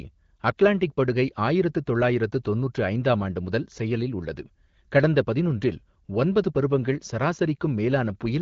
Atlantic படுகை ஆயிரத்து தொள்ளாயிரத்து தொண்ணூற்று ஐந்தாம் ஆண்டு முதல் செயலில் உள்ளது, கடந்த பதினொன்றில் ஒன்பது பருவங்கள் சராசரிக்கும் மேலான புயல்